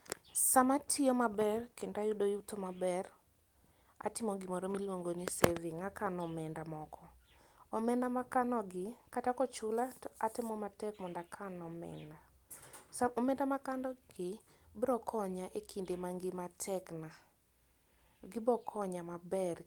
Sama atiyo maber kendo ayudo yuto maber, atimo gimi luongo ni saving akano omenda moko. Omenda makano gi kata kochula tatemo matek mondo akan omenda, Omenda makano gi biro konya e kinde ma ngima tek na . Gibo konya maber